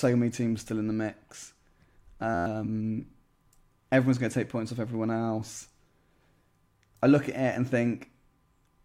so many teams still in the mix. Um, everyone's going to take points off everyone else. I look at it and think,